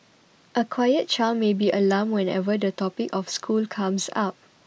a quiet child may be alarmed whenever the topic of school comes up